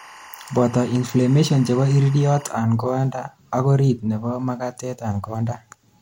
boto inflammation chebo iririyot an konda ak orit nebo makatet an konda